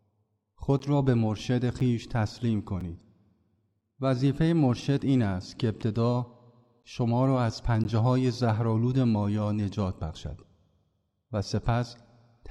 خود را به مرشد خیش تسلیم کنید وظیفه مرشد این است که ابتدا شما را از پنجه های زهرالود مایا نجات بخشد و سپس